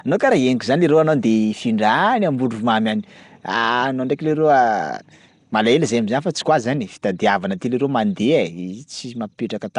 Anao karaha henoko zany leroa anao andeha hifindra any Ambondromamy any. Anao ndraiky leroa malahelo zahay am'zany fa tsy quoi zany e, fitadiavana ty leroa mandeha ai, i tsy mampipetraka